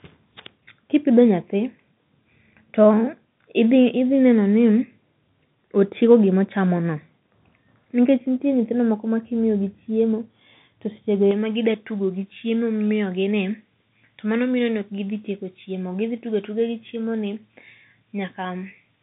kipidho nyathi to idhi neno ni otieko gi ma ochamo no. Nikech nitie nyithindo ma ki imiyo gi chiemo to seche go ema gi dwa tugo gi chiemo ma imiyo gi ni to mano mino ni ok gi dhi tieko chiemo gi dhi tugo atuga gi chiemo ni,